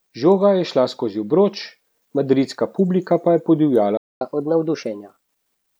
Žoga je šla skozi obroč, madridska publika pa je podivjala od navdušenja.